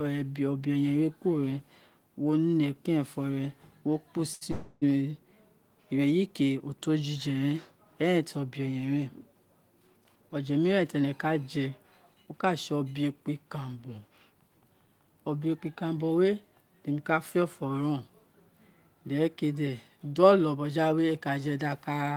obe eye̱n we kuro ren wo ne kerenfo wo kpo usin we ira yi ke oto jije ren eren ti obe-eyen oje miran ti ene ka je o ka se obe ekpo ikanranbo obe ekpo ikanranbo we de mi ka fe ofo ro ren dere kee de ḏolo̱ bọjoghawe éé ka je di ka